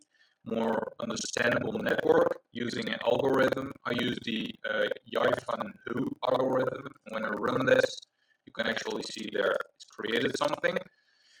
more understandable network using an algorithm. I use the uh, Yifan Hu algorithm and when I run this you can actually see there is created something.